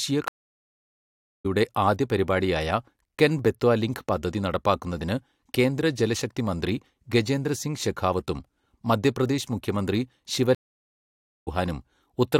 ദേശീയ പദ്ധതിയുടെ ആദ്യ പരിപാടിയായ കെൻ ബെത്വ ലിങ്ക് പദ്ധതി നടപ്പാക്കുന്നതിന് കേന്ദ്ര ജലശക്തി മന്ത്രി ഗജേന്ദ്ര സിങ് ശെഖാവത്തും മധ്യപ്രദേശ് മുഖ്യമന്ത്രി ശിവരാജ് ചൗഹാനും, ഉത്തർ